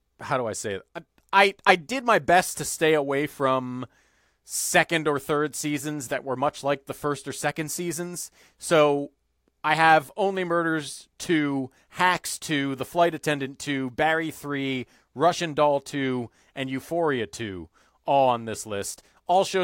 how do I say it? I, I, I did my best to stay away from second or third seasons that were much like the first or second seasons. So I have Only Murders 2, Hacks 2, The Flight Attendant 2, Barry 3, Russian Doll 2, and Euphoria 2 all on this list. All shows